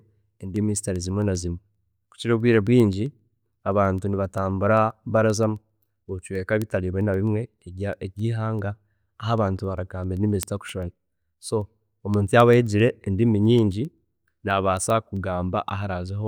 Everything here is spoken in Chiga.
nibagamba endimi zitari zimwe na zimwe kukira obwiire obwingi abantu nibatambura barikuza omubicweeka bitari bimwe na bimwe ebya ihanga ahi abantu abarikugamba endimi zitarashushana, so omuntu yaaba aramanya endimi nyingi nabaasa kugamba ahu araaze